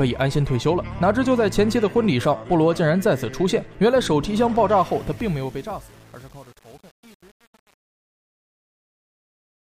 以安心退休了，哪知就在前妻的婚礼上，波罗竟然再次出现。原来手提箱爆炸后，他并没有被炸死，而是靠着仇恨一直支撑到手下将他挖出来。现在他来找